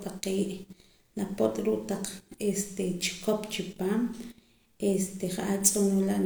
taqee' la po't ruu' taq chikop kipaam este ja'ar tz'oo' niwila'